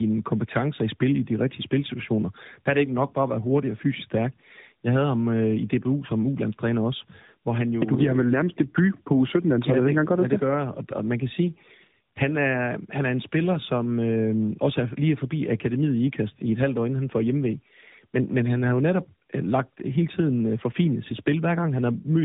dine kompetencer i spil i de rigtige spilsituationer. Der er det ikke nok bare at være hurtig og fysisk stærk. Jeg havde ham øh, i DBU som u træner også, hvor han jo... Ja, du giver ham vel øh, nærmest debut på U17-landsholdet, ja, dengang gør du ja, det? Ja, det gør jeg, og, og man kan sige, han er, han er en spiller, som øh, også er lige er forbi akademiet i IKAST i et halvt år, inden han får hjemmevæg. Men, men han har jo netop øh, lagt hele tiden øh, forfinet sit spil. Hver gang han har mødt